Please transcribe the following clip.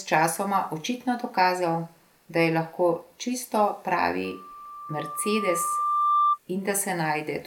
sčasoma očitno dokazal, da je lahko čisto pravi mercedes in da se najde